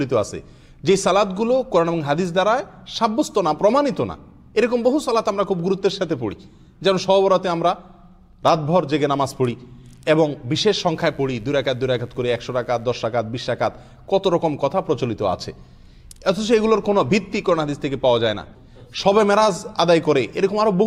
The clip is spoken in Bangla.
আছে যে সালাদগুলো কোরআন এবং হাদিস দ্বারা সাব্যস্ত না প্রমাণিত না এরকম বহু সালাত আমরা খুব গুরুত্বের সাথে পড়ি যেমন সহবরাতে আমরা রাতভর জেগে নামাজ পড়ি এবং বিশেষ সংখ্যায় পড়ি দু রাকাত করে একশো রাকাত দশ টাকাত বিশ টাকাত কত রকম কথা প্রচলিত আছে অথচ এগুলোর কোনো ভিত্তি কোন হাদিস থেকে পাওয়া যায় না সবে মেরাজ আদায় করে এরকম আরও